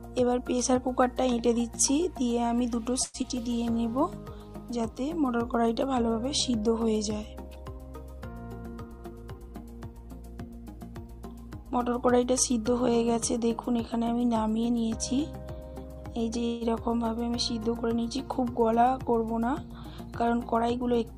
এবার প্রেসার কুকারটা এঁটে দিচ্ছি দিয়ে আমি দুটো সিটি দিয়ে নেব যাতে মটর কড়াইটা ভালোভাবে সিদ্ধ হয়ে যায় মটর কড়াইটা সিদ্ধ হয়ে গেছে দেখুন এখানে আমি নামিয়ে নিয়েছি এই যে এরকমভাবে আমি সিদ্ধ করে নিয়েছি খুব গলা করব না কারণ কড়াইগুলো একটু